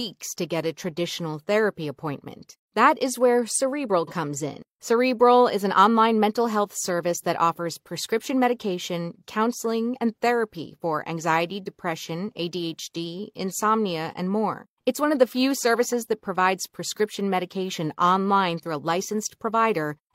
weeks to get a traditional therapy appointment. That is where Cerebral comes in. Cerebral is an online mental health service that offers prescription medication, counseling, and therapy for anxiety, depression, ADHD, insomnia, and more. It's one of the few services that provides prescription medication online through a licensed provider